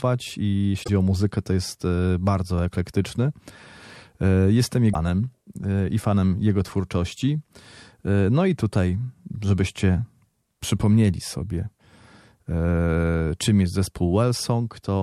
i jeśli o muzykę, to jest bardzo eklektyczny. Jestem jego fanem i fanem jego twórczości. No i tutaj, żebyście przypomnieli sobie, E, czym jest zespół Wellsong, to